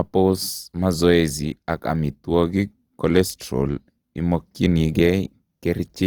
komaposs masoesi ak omitwogik cholestorol imogyinikei kercheek